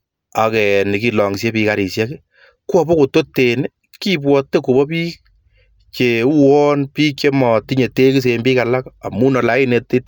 ak ne kilanyisei biik karsiek koobototen, kibwaten kobo biik cheuon biik chematinyei tekis en biik alak amun ainitite